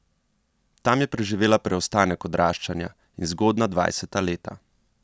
Tam je preživela preostanek odraščanja in zgodnja dvajseta leta.